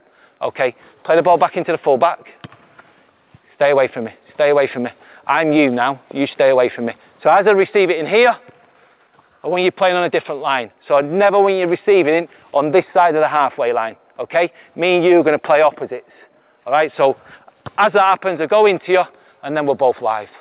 Okay, play the ball back into the full back. Stay away from me, stay away from me. I'm you now, you stay away from me. So as I receive it in here, I want you playing on a different line. So I never want you receiving it on this side of the halfway line, okay? Me and you are going to play opposites, all right? So as that happens, I go into you and then we're both live.